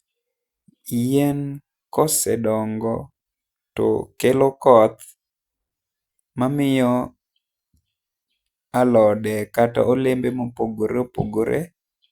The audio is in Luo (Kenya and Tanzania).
yien kosedongo to kelo koth ma miyo alode kata olembe ma opogore opogore